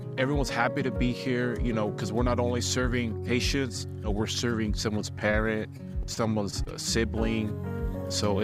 everyone's happy to be here, you know, because we're not only serving patients, you know, we're serving someone's parent, someone's uh, sibling. So